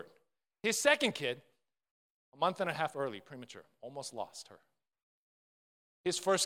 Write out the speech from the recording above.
His second kid, a month and a half early, premature, almost lost her. His first